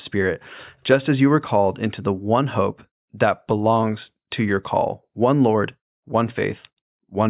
spirit, just as you were called into the one hope that belongs to your call. One Lord, one faith, one